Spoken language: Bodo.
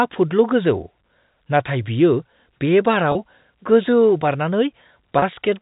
फुटल' गोजौ, नाथाय बियो बे बाराव गोजौ बारनानै बास्केटबल